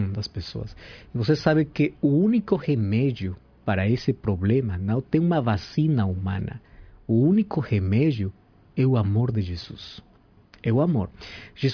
das pessoas. E você sabe que o único remédio para esse problema não tem uma vacina humana. O único remédio é o amor de Jesus. É o amor. Jesus